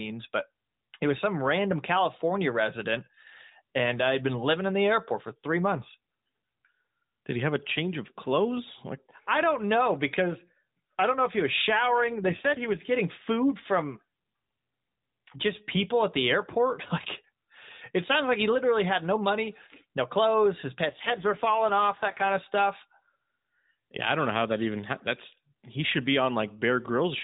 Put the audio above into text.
means, but he was some random California resident, and I'd been living in the airport for three months. Did he have a change of clothes? Like I don't know because I don't know if he was showering. They said he was getting food from just people at the airport. Like it sounds like he literally had no money, no clothes. His pets' heads were falling off, that kind of stuff. Yeah, I don't know how that even. Ha- that's he should be on like Bear Grylls